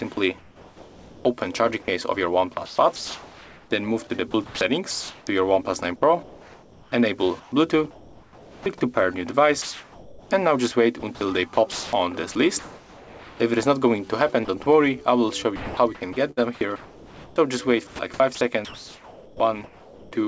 simply open charging case of your OnePlus Buds, then move to the Bluetooth settings to your OnePlus 9 Pro, enable Bluetooth, click to pair new device and now just wait until they pops on this list if it is not going to happen, don't worry, I will show you how we can get them here. So just wait for like 5 seconds. 1, 2,